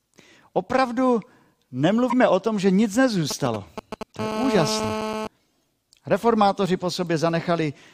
Opravdu nemluvíme o tom, že nic nezůstalo. To je úžasné. Reformátoři po sobě zanechali